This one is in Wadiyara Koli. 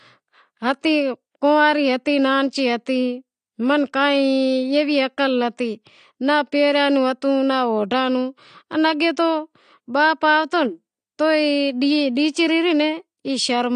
ہتی کنواری ہتی نانچی ہتی من کائی ایوی عقل ہتی ناں پہرنڑ نو ہتو ناں اوڈھنڑ نو اگے تو باپ آوتو تو شرماتی